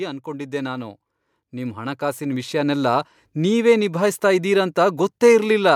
ಅನ್ಕೊಂಡಿದ್ದೆ ನಾನು, ನಿಮ್ ಹಣಕಾಸಿನ್ ವಿಷ್ಯನೆಲ್ಲ ನೀವೇ ನಿಭಾಯ್ಸ್ತಾ ಇದೀರಾಂತ ಗೊತ್ತೇ ಇರ್ಲಿಲ್ಲ.